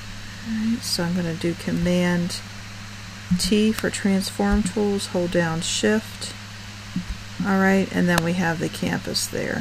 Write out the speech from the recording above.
Right, so I'm going to do Command T for Transform Tools, hold down Shift. All right, and then we have the campus there.